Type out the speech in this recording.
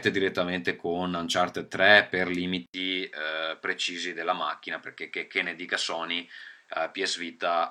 direttamente con Uncharted 3 per limiti eh, precisi della macchina, perché che, che ne dica Sony, eh, PS